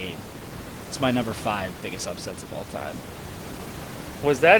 game. It's my number five biggest upsets of all time. Was that